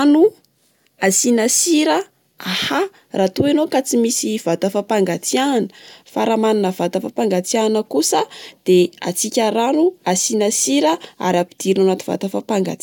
rano, asiana sira, ahà, raha toa ianao ka tsy misy vata fampangatsiahana. Fa raha manana vata fampangatsiahana kosa de atsiaka rano, asiana sira, ary ampidirina anaty vata fampangatsiahana.